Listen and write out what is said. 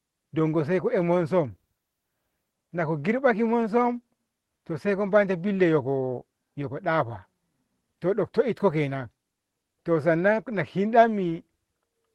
dongo saiko eh monsum nako girba ki monsum saiko man billa yoko ɗaafa yoto itko kenan sannan na hinɗami